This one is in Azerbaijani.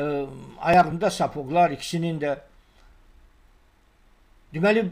ayağımda sapoqlar ikisinin də deməli